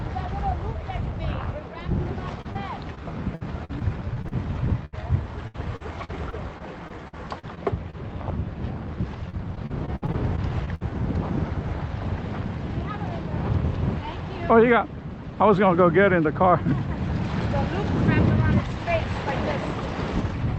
Oh, you got. I was gonna go get in the car.